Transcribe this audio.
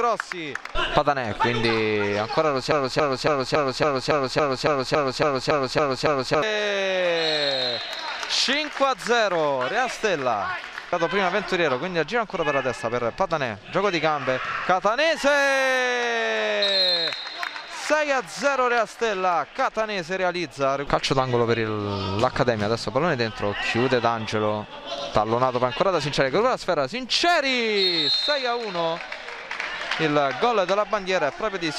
Capogrossi Patanè quindi ancora Rosiano Chianese 5 a 0 Reastella dato prima Venturiero quindi aggira ancora per la destra per Patanè gioco di gambe Catanese 6 a 0 Reastella Catanese realizza calcio d'angolo per l'Accademia adesso pallone dentro chiude D'Angelo tallonato ancora da Sinceri che la sfera Sinceri 6 a 1 il gol della bandiera è proprio di